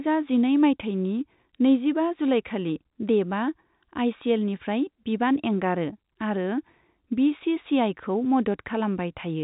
जिनै माइथायनि नैजिबा जुलाईखालि देबआ आईसीएलनिफ्राय बिबान एंगारो आरो बीसीसीआईखौ मदद खालामबाय थायो,